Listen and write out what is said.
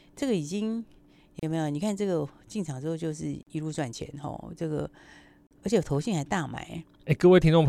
这个已经有没有？你看这个进场之后就是一路赚钱哈，这个而且头寸还大买。哎，各位听众朋